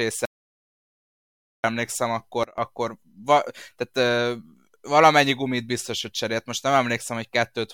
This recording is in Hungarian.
csészeli emlékszem, akkor, akkor va- tehát, valamennyi gumit biztos, hogy cserélt. Most nem emlékszem, hogy kettőt